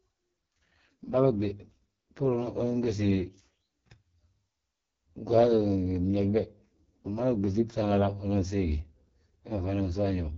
Bâa bég de, bbúru unan giisi, mñeg be umada ɓéŧi bsangala, unan siigi, wemma fana wi súwañe wi.